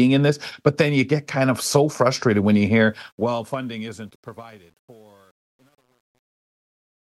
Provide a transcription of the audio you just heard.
in this but then you get kind of so frustrated when you hear well funding isn't provided for in other words we decide that the child's